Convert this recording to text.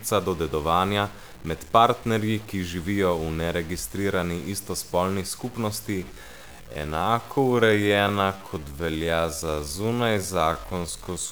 do dedovanja med partnerji, ki živijo v neregistrirani istospolni skupnosti, enako urejena, kot velja za zunajzakonsko